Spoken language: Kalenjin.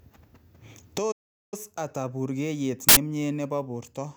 Tos ata buurkeyeet nemye nebo borto?